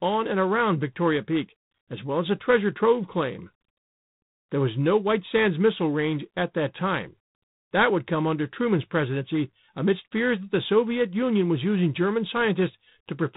on and around Victorio Peak, as well as a treasure trove claim. There was no White Sands missile range at that time, that would come under Truman's presidency amidst fears that the Soviet Union was using German scientists to perfect